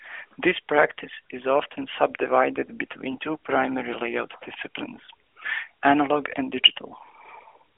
This practice is often subdivided between two primary layout disciplines: Analog and digital.